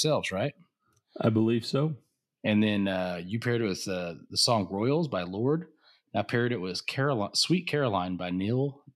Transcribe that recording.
themselves, right? I believe so. And then uh, you paired it with uh, the song Royals by Lorde. I paired it with Caroline, Sweet Caroline by Neil